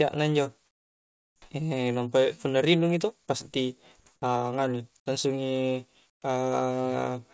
na njo' inni' nampa'i punna' ri nginungi to' pasti' a'nganu i', langsungi' a